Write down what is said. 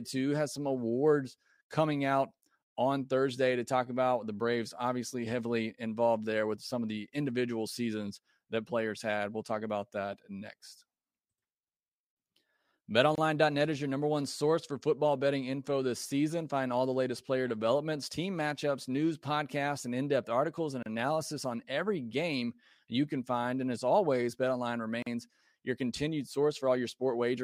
to, has some awards coming out on Thursday to talk about the Braves, obviously heavily involved there with some of the individual seasons that players had. We'll talk about that next. BetOnline.net is your number one source for football betting info this season. Find all the latest player developments, team matchups, news, podcasts, and in depth articles and analysis on every game you can find. And as always, BetOnline remains your continued source for all your sport wagering